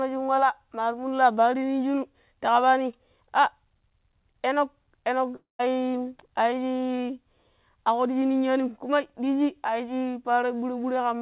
shin wala maar munu labari nin shinu ta ƙabaani a-Enock, Enock yiiji-i-a ƙnɗiji ninya̱a̱mnim kuma diiji a yiiji paaro̱ ɓure-ɓurem ƙamma